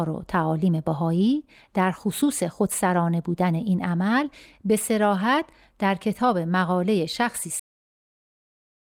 و تعالیم بهایی در خصوص خودسرانه بودن این عمل به سراحت در کتاب مقاله شخصی